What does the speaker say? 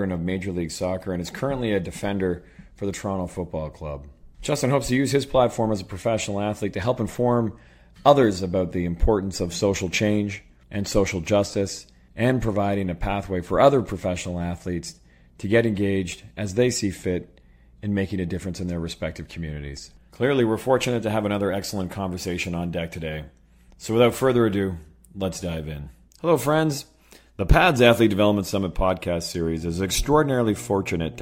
of Major League Soccer, and is currently a defender for the Toronto Football Club. Justin hopes to use his platform as a professional athlete to help inform others about the importance of social change and social justice, and providing a pathway for other professional athletes to get engaged as they see fit in making a difference in their respective communities. Clearly, we're fortunate to have another excellent conversation on deck today. So, without further ado, let's dive in. Hello, friends. The PAADS Athlete Development Summit podcast series is extraordinarily fortunate